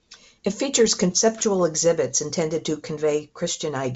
It features conceptual exhibits intended to convey Christian